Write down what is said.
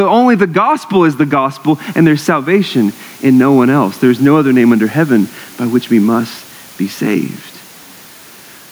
The, only the gospel is the gospel, and there's salvation in no one else. There's no other name under heaven by which we must be saved.